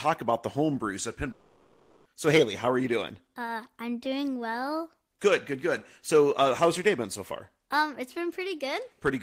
talk about the homebrews at Pinball So, Haley, how are you doing? Uh, I'm doing well. Good, good, good. So, uh, how's your day been so far? Um, it's been pretty good. Pretty